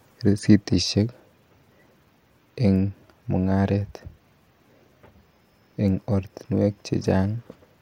risitisiek eng mungaret eng ortinweek che chaang ii